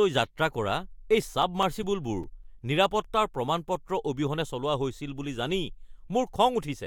যাত্ৰা কৰা এই ছাবমাৰ্চিবলবোৰ নিৰাপত্তাৰ প্ৰমাণ-পত্ৰ অবিহনে চলোৱা হৈছিল বুলি জানি মোৰ খং উঠিছে।